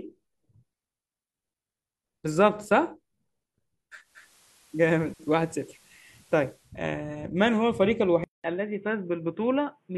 بالظبط صح؟ جامد 1-0 طيب آه من هو الفريق الوحيد الذي فاز بالبطولة